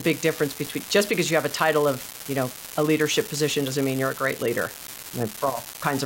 big difference between just because you have a title of, you know, a leadership position doesn't mean you're a great leader. I mean, for all kinds